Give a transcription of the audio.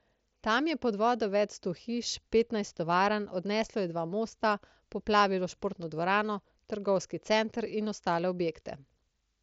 Tam je pod vodo več kot sto hiš, petnajst tovarn, odneslo je dva mosta, poplavilo športno dvorano, trgovski center in ostale objekte.